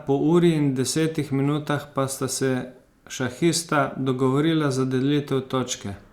po uri in desetih minutah pa sta se šahista dogovorila za delitev točke.